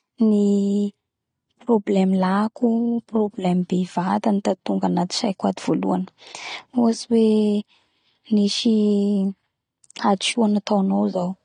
ny problemo lako problemo bevata ny tonga atsaiko ato voalohany ohatsy hoe misy hadisoa nataonao zao